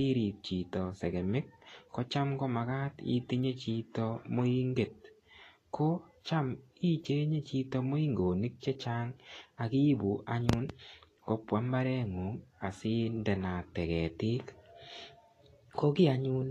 asirib sekemik kocham komakat itinye chito moing'et, kocham icheng'e chito moing'onik chechang ak ibuu anyun kobwa imbareng'ung asindeate ketik, ko kii anyun